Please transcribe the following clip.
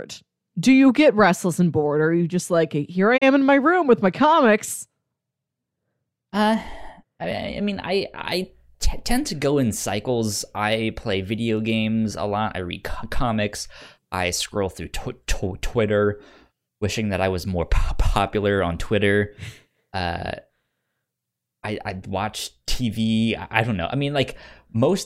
Do you get restless and bored? Or are you just like, here I am in my room with my comics? Uh, I mean, I, I t- tend to go in cycles. I play video games a lot, I read co- comics, I scroll through Twitter, wishing that I was more popular on Twitter. Uh, I, I watch TV. I, I don't know. I mean, like most